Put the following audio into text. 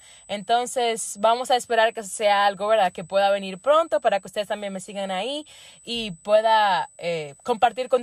Entonces vamos a esperar que sea algo, ¿verdad? Que pueda venir pronto para que ustedes también me sigan ahí y pueda eh, compartir